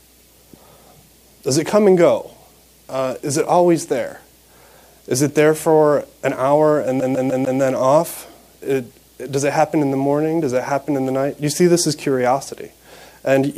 Does it come and go? uh, is it always there? Is it there for an hour and then off? It, does it happen in the morning? Does it happen in the night? You see, this is curiosity. And